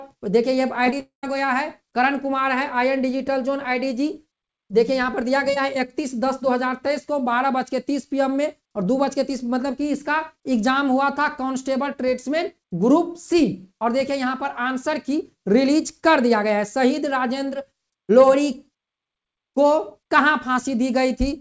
पर देखिए ये आईडी गया है करण कुमार है आयन डिजिटल जोन आईडीजी देखिए यहाँ पर दिया गया है इकतीस दस दो हजार तेईस को बारह बज के तीस पी में और दो बज के तीस मतलब कि इसका एग्जाम हुआ था कांस्टेबल ट्रेड्समैन ग्रुप सी और देखिए यहाँ पर आंसर की रिलीज कर दिया गया है शहीद राजेंद्र लोरी को कहा फांसी दी गई थी